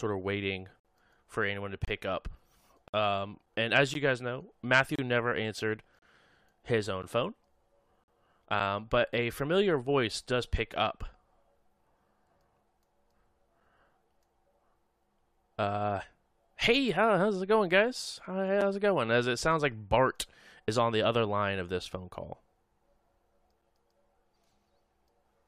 sort of waiting for anyone to pick up. Um, and as you guys know, Matthew never answered his own phone, um, but a familiar voice does pick up. Uh, Hey, how, how's it going, guys? how's it going? As it sounds like Bart is on the other line of this phone call.